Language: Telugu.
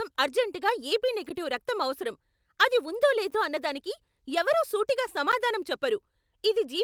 అర్జంటుగా ఏబీ నెగిటివ్ రక్తం అవసరం, అది ఉందో లేదో అన్నదానికి ఎవరు సూటిగా సమాధానం చెప్పరు! ఇది